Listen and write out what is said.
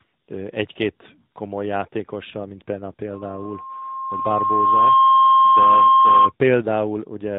Egy-két komoly játékossal, mint Pena például, vagy Barbóza, de például ugye